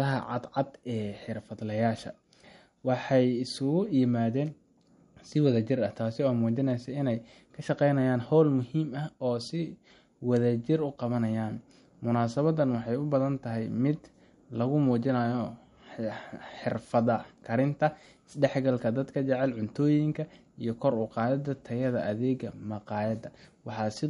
cad cad ee xirfadlayaasha. Waxay isugu yimaadeen si wadajir ah, taasoo muujinaysa in ay ka shaqeynayaan hawl muhiim ah oo ay si wadajir ah u qabanayaan. Munaasabadan waxay u badan tahay mid lagu muujinayo xirfadda karinta, is dhexgalka dadka jecel cuntooyinka, iyo kor u qaadidda tayada adeegga maqaayadda. Waxaa